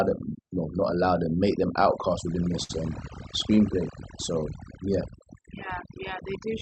them, no, not allow them, make them outcast within this um screenplay. So yeah. Yeah, yeah, they do